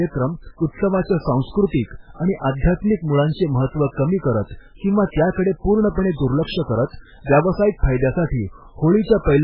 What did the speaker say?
कार्यक्रम उत्सवाच्या सांस्कृतिक आणि आध्यात्मिक मूळांचे महत्त्व कमी करत किंवा त्याकडे पूर्णपणे दुर्लक्ष करत, व्यावसायिक फायद्यासाठी होळीच्या